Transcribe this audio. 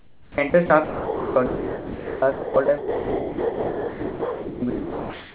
centre staff may overlook certain administrative tasks at times and categorising such lapses as criminal offences may be too harsh